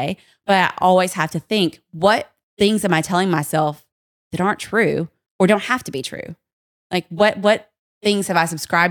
day, but I always have to think what things am I telling myself that aren't true or don't have to be true. Like what what things have I subscribed